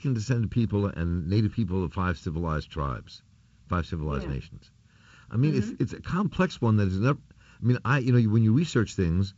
descended people and native people of five civilized tribes, five civilized yeah. nations. I mean, mm-hmm. it's it's a complex one that is never. I mean, I you know when you research things,